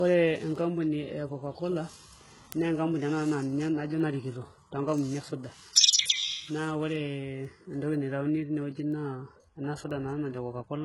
Ore enkampuni e cocacola naa enkampuni tanakata naa akajo ninye tanakata narikito toonkampunini e soda naa ore entoki naitauni tinewueji naa ena suda naa naji cocacola